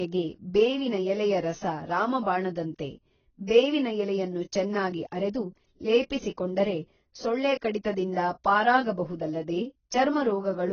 ಬೇವಿನ ಎಲೆಯರಸ ರಾಮಬಾಣದಂತೆ ಬೇವಿನ ಎಲೆಯನ್ನು ಚೆನ್ನಾಗಿ ಅರೆದು ಲೆಪಿಸಿಕೊಂಡರೆ ಸೊಳ್ಳೆ ಕಡಿತದಿಂದ ಪಾರಾಗಬಹುದಲ್ಲದೆ ಚರ್ಮ ರೋಗಗಳು